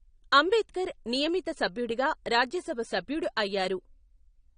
అంబేద్కర్ నియమిత సభ్యుడిగా, రాజ్యసభ సభ్యుడు అయ్యారు.